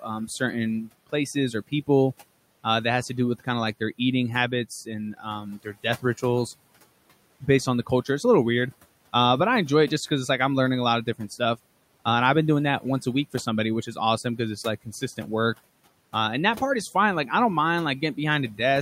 um, certain places or people uh, that has to do with kind of like their eating habits and um, their death rituals based on the culture. It's a little weird, uh, but I enjoy it just because it's like I'm learning a lot of different stuff. Uh, and I've been doing that once a week for somebody, which is awesome because it's like consistent work. Uh, and that part is fine. Like I don't mind like getting behind a desk,